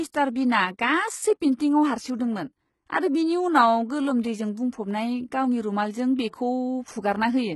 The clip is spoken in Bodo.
मिस्टार बिनआ गासै पेन्टिंआव हारसिउदोंमोन आरो बेनि उनाव गोलोमदैजों बुंफबनाय गावनि रुमालजों बेखौ फुगारना होयो।